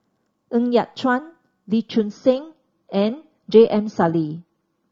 Ng Yat Chuan Lee Choon Seng and J M Sali